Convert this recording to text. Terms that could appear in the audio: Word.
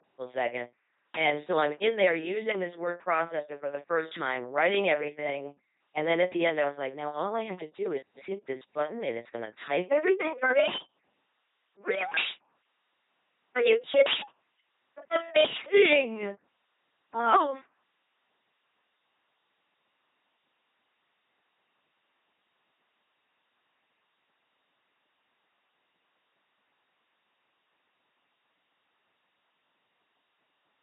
second. And so I'm in there using this word processor for the first time, writing everything. And then at the end, I was like, now all I have to do is hit this button and it's going to type everything for me? Really? Are you kidding? It's amazing. Oh,